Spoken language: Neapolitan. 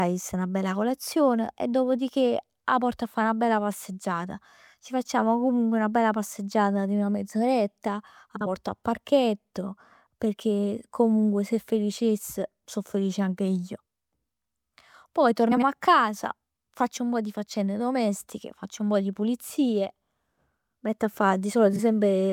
a essa 'na bella colazion e dopodichè 'a porto a fa 'na bella passeggiata. Ci facciamo comunque 'na bella passeggiata di mezz'oretta. 'A porto a parchetto. Pecchè comunque si è felice ess, so felice pur ij. Poi torniamo a casa, faccio un pò di faccende domestiche, faccio un pò di pulizie. Metto a fa di solito semp 'e